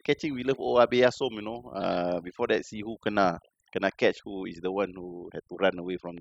catching we love owa peya som you know ah before that see who kena kena catch who is the one who had to run away from